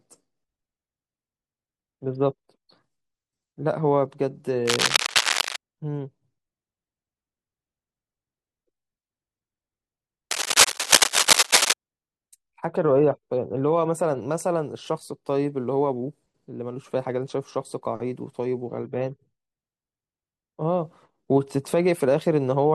بالظبط لا هو بجد مم. حاجة روائية حرفيا اللي هو مثلا مثلا الشخص الطيب اللي هو أبوه اللي ملوش في أي حاجة أنت شايف شخص قعيد وطيب وغلبان اه وتتفاجئ في الآخر إن هو